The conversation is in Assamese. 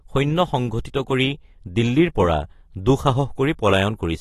সৈন্য সংগঠিত কৰি দিল্লীৰ পৰা দুঃসাহস কৰি পলায়ন